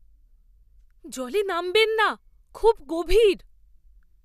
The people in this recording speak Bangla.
জলে নামবেন না। খুব গভীর!